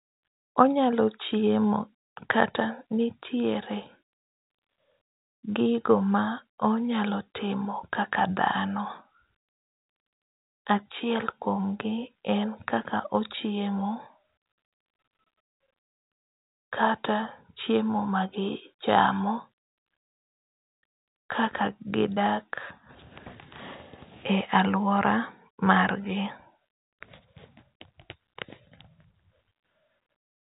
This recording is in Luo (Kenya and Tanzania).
onyalo chiemo. Kata nitie gigo ma onyalo timo kaka dhano. Achiel kuom gi en kaka ochiemo, kata, chiemo ma gichamo, kaka gidak e alwora margi.